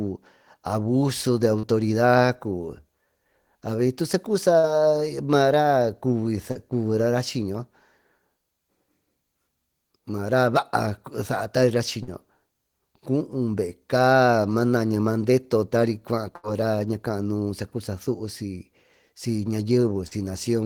cuvi abuso de autoridaa cubi abi tusa cubi saa maara saa cubi raaschiño baa cuú beecaa manaña maadeto taricuaa coyora ñaa kaa ñuú sacubi saa suú siy ñayeve siy nación